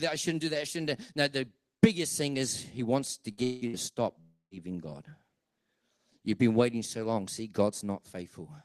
that, I shouldn't do that, I shouldn't. Do that. No, the biggest thing is he wants to get you to stop believing God. You've been waiting so long. See, God's not faithful.